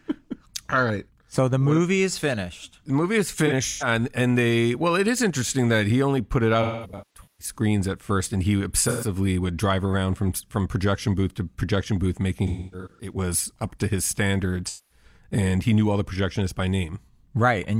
All right. So the movie is finished. The movie is finished, yeah, and, and they well, it is interesting that he only put it out on about twenty screens at first, and he obsessively would drive around from from projection booth to projection booth, making sure it was up to his standards, and he knew all the projectionists by name. Right, and